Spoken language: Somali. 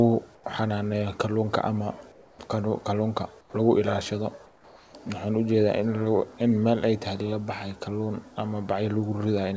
hananeyo kallunka ama kallunka lagu ilashadho maxan u jedaa ini ay tahay mel lagala bahayo kallun oo bacya lagu ridayo